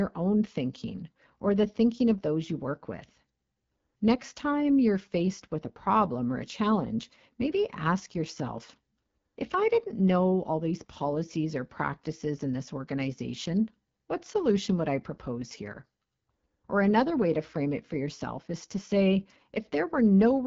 your own thinking or the thinking of those you work with. Next time you're faced with a problem or a challenge, maybe ask yourself if I didn't know all these policies or practices in this organization, what solution would I propose here? Or another way to frame it for yourself is to say, if there were no